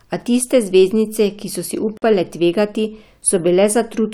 A tiste zvezdnice, ki so si upale tvegati, so bile za trud